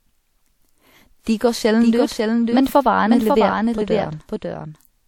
De går sjelden ut, men får varene levert på døren.